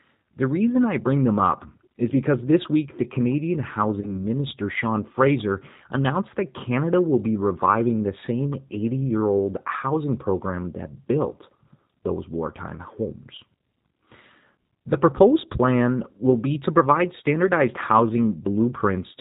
The reason I bring them up is because this week the Canadian Housing Minister Sean Fraser announced that Canada will be reviving the same 80 year old housing program that built those wartime homes. The proposed plan will be to provide standardized housing blueprints